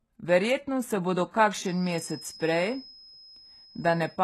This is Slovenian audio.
Verjetno se bodo kakšen mesec prej, da ne